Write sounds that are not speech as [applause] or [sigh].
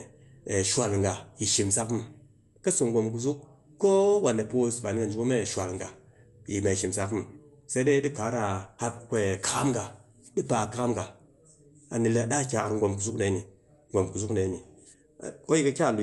mee [hesitation] shwal yi ngha yi shimsak muw, ka so gwom kuzuk kowane ba ɗi ji ku mee shwal ngha yi mee shimsak muw. sai dai ɗi kara a [hesitation] kakam ngha. ɗi pe kakam ngha. A ni le daa kyakar gwom kuzuk ni, gwom kuzuk dee ni. ko yi ka kia